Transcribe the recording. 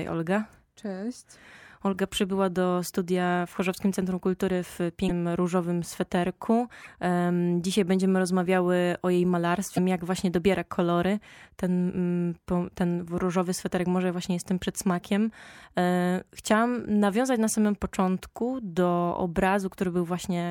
Olga. Cześć. Olga przybyła do studia w Chorzowskim Centrum Kultury w pięknym różowym sweterku. Dzisiaj będziemy rozmawiały o jej malarstwie, tym, jak właśnie dobiera kolory. Ten, mm, ten różowy sweterek może właśnie jest tym przedsmakiem. E, chciałam nawiązać na samym początku do obrazu, który był właśnie,